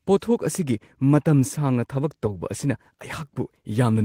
ꯄꯣꯠꯊꯣꯛ ꯑꯁꯤꯒꯤ ꯃꯇꯝ ꯁꯥꯡꯅ ꯊꯕꯛ ꯇꯧꯕ ꯑꯁꯤꯅ ꯑꯩꯍꯥꯛꯄꯨ ꯌꯥꯝꯅ